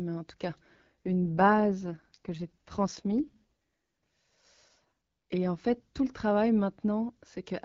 mais en tout cas, une base que j'ai transmise. Et en fait, tout le travail maintenant, c'est qu'à